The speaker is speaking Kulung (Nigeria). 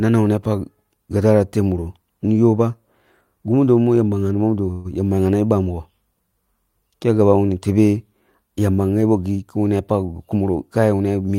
na minam pak gadara teb muro miyoba gumu do yamba gyanibo mudo, yamba ya gyanabi ba mogho da gaba tebe yamba gyebo gi ki wuna pak gi kumuro ka wuna mini